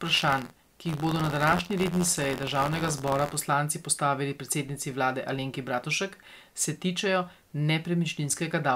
vprašanj, ki jih bodo na današnji redni seji državnega zbora poslanci postavili predsednici vlade Alenki Bratušek, se tičejo nepremičninskega